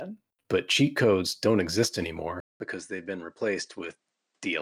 but cheat codes don't exist anymore because they've been replaced with